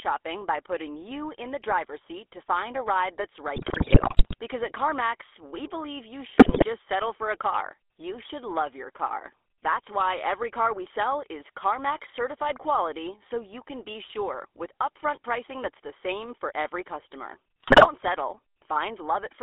shopping by putting you in the driver's seat to find a ride that's right for you. Because at CarMax, we believe you shouldn't just settle for a car. You should love your car. That's why every car we sell is CarMax certified quality so you can be sure with upfront pricing that's the same for every customer. So don't settle. Find love at